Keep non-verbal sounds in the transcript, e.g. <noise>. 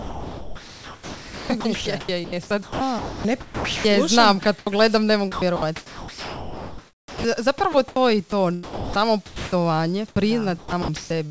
godine, ljudima treba <laughs> puno više. je, sad... Da. Pa ne, pa baš te je, slušam. znam, kad pogledam ne mogu vjerovati samo i sebi, da. I zapravo to i to, e, samopoštovanje, priznat samom sebi